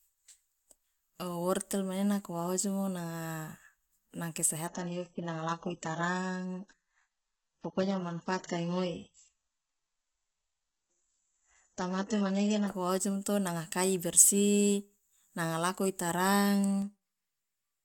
owortel mene nako wa ojomo nanga kesehatan iofi nanga lako itarang pokoknya manfaat kai ngoe tamate manege nako waojomo to nanga kai ibersi nanga lako itarang.